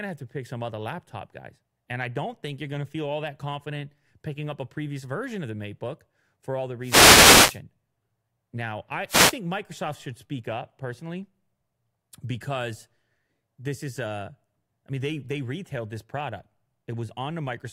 to have to pick some other laptop, guys. And I don't think you're going to feel all that confident picking up a previous version of the MateBook for all the reasons that I mentioned. Now, I, I think Microsoft should speak up personally because this is a, I mean, they, they retailed this product. It was on the Microsoft